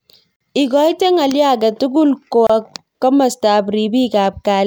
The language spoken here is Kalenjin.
Ikoite ng'alyo age tugul kwo kimosta ab ribik ab